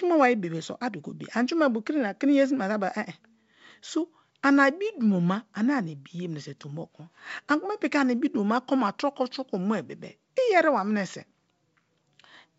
bai bi so a dugobia anju me bo kirina-kiri na kini ye simaba te a beba ehh ehh. So ana ibi dumo ane ani ibiye mineso tumbo kon. Ani kuma i piki ana ibi dumo ma koma troko-troko mue bebe-e iyeriwa minise